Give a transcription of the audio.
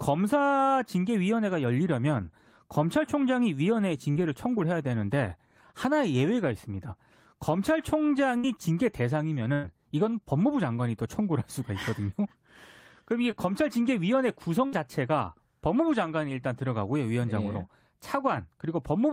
검사징계위원회가 열리려면 검찰총장이 위원회에 징계를 청구를 해야 되는데 하나의 예외가 있습니다. 검찰총장이 징계 대상이면은 이건 법무부 장관이 또 청구를 할 수가 있거든요. 그럼 이게 검찰징계위원회 구성 자체가 법무부 장관이 일단 들어가고요, 위원장으로. 네. 차관, 그리고 법무부